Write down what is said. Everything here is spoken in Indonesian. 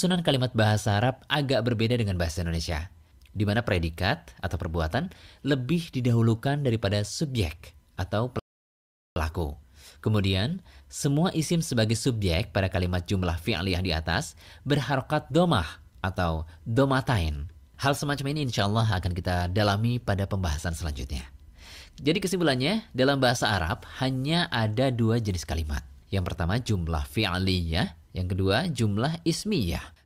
susunan kalimat bahasa Arab agak berbeda dengan bahasa Indonesia, di mana predikat atau perbuatan lebih didahulukan daripada subjek atau pelaku. Kemudian, semua isim sebagai subjek pada kalimat jumlah fi'liyah di atas berharokat domah atau domatain. Hal semacam ini insya Allah akan kita dalami pada pembahasan selanjutnya. Jadi kesimpulannya, dalam bahasa Arab hanya ada dua jenis kalimat. Yang pertama jumlah fi'liyah, yang kedua jumlah ismiyah.